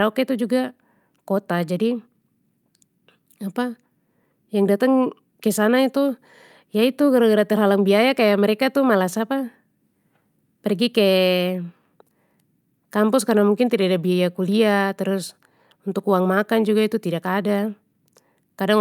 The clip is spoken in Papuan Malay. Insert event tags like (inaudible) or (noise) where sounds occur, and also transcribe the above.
itu juga kota jadi (hesitation) yang datang kesana itu ya itu gara gara terhalang biaya kaya mereka tu malas (hesitation) pergi ke, kampus karna mungkin tidada biaya kuliah terus untuk uang makan juga itu tidak ada, kadang